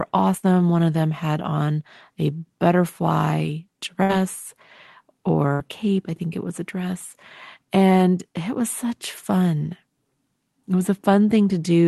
awesome. One of them had on a butterfly dress or cape. I think it was a dress. And it was such fun. It was a fun thing to do